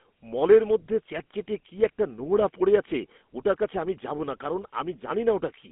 মলের মধ্যে চ্যাটচ্যাটে কী একটা নোংরা পড়ে আছে ওটার কাছে আমি যাব না কারণ আমি জানিনা ওটা কী!